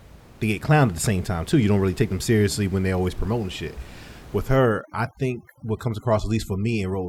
they get clowned at the same time too. You don't really take them seriously when they're always promoting shit. With her, I think what comes across, at least for me, and